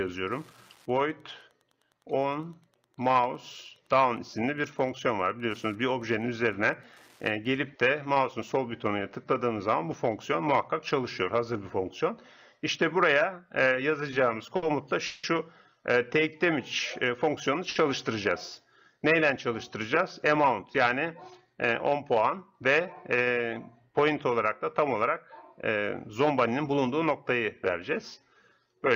yazıyorum. Void on mouse down isimli bir fonksiyon var. Biliyorsunuz bir objenin üzerine e, gelip de mouse'un sol butonuna tıkladığımız zaman bu fonksiyon muhakkak çalışıyor. Hazır bir fonksiyon. İşte buraya e, yazacağımız komutla şu e, take damage e, fonksiyonunu çalıştıracağız. Neyle çalıştıracağız? Amount yani 10 e, puan ve point olarak da tam olarak e, zombaninin bulunduğu noktayı vereceğiz.